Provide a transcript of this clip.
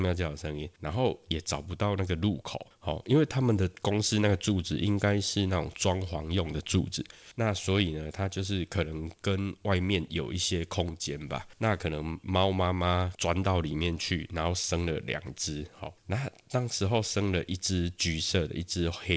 喵叫的声音，然后也找不到那个入口，哦，因为他们的公司那个柱子应该是那种装潢用的柱子，那所以呢，他就是可能跟外面有一些空间吧，那可能猫妈妈钻到里面去，然后生了两只，好，那当时候生了一只橘色的，一只黑。黑